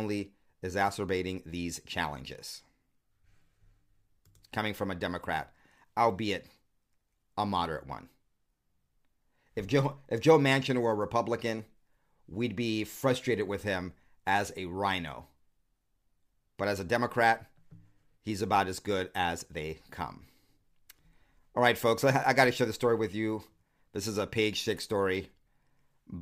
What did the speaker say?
only exacerbating these challenges. Coming from a Democrat, albeit a moderate one. If Joe if Joe Manchin were a Republican, we'd be frustrated with him as a RINO. But as a Democrat, he's about as good as they come. All right, folks, I, I got to share the story with you. This is a page six story,